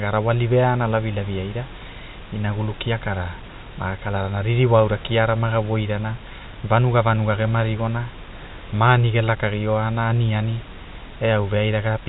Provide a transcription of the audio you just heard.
ga rawali veana lavilavi aira, inagulu kiakara maa kalarana ririwa aura kiara maga woirana, vanuga vanuga gema rigona, maani ge lakagi oana ani ani e au veaira ga